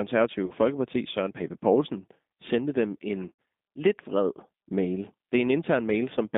konservative Folkeparti, Søren Pape Poulsen, sendte dem en lidt vred mail. Det er en intern mail, som